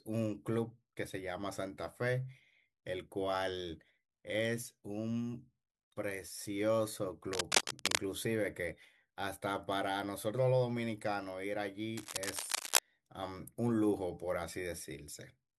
un club que se llama Santa Fe, el cual es un precioso club, inclusive que hasta para nosotros los dominicanos ir allí es am, un lujo, por así decirse.